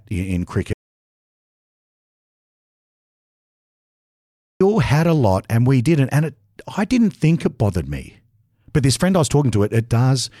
in, in cricket, all had a lot, and we didn't. And it, I didn't think it bothered me. But this friend I was talking to, it, it does